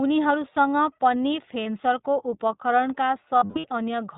उनीहरूसँग पन्नी फेन्सरको उपकरणका सबै अन्य